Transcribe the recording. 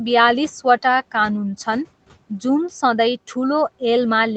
बयालिसवटा कानुन छन्, जुन सधैँ ठुलो एलमा